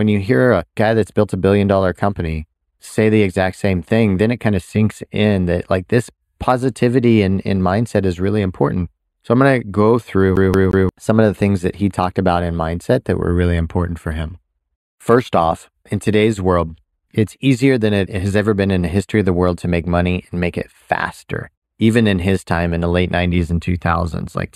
when you hear a guy that's built a billion dollar company say the exact same thing, then it kind of sinks in that like this positivity and, in mindset is really important. So I'm going to go through some of the things that he talked about in mindset that were really important for him. First off, in today's world, it's easier than it has ever been in the history of the world to make money and make it faster even in his time in the late 90s and 2000s. Like